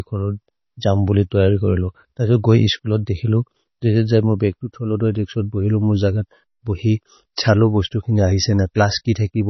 जौम् बोलि तोयरि कोइ लो। त इसो गोहि इस्कुलोत् देखिलो, जैसे जैम् मो बेक्तु थोल दोइ देक्सोर् बोहिलो मो जगन्, बोहि छलो भोक्स्तु खिने ऐसे न। क्लस् कि थ कि